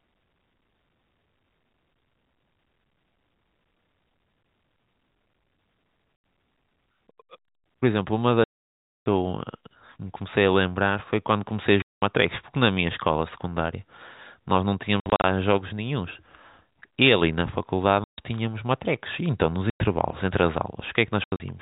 Por exemplo, uma das eu eh, me comecei a lembrar foi quando comecei a matrecos, porque na minha escola secundária nós não tínhamos lá jogos nenhuns. E ali na faculdade tínhamos matrecos, e então nos intervalos entre as aulas, o que é que nós fazíamos?